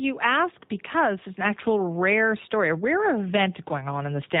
you ask? Because it's an actual rare story, a rare event going on in the stamp